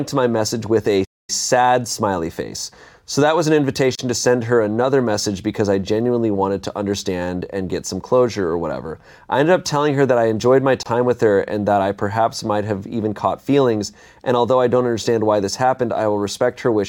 to my message with a sad smiley face. So that was an invitation to send her another message because I genuinely wanted to understand and get some closure or whatever. I ended up telling her that I enjoyed my time with her and that I perhaps might have even caught feelings, and although I don't understand why this happened, I will respect her